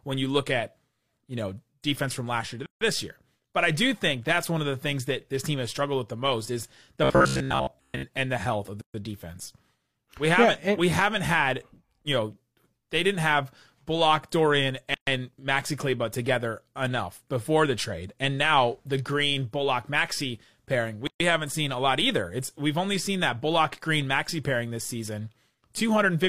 when you look at, you know, defense from last year to this year. But I do think that's one of the things that this team has struggled with the most is the personnel and and the health of the defense. We haven't yeah, we haven't had, you know, they didn't have Bullock, Dorian, and Maxi Kleber together enough before the trade. And now the Green, Bullock, Maxi pairing. We haven't seen a lot either. It's we've only seen that Bullock Green Maxi pairing this season, 259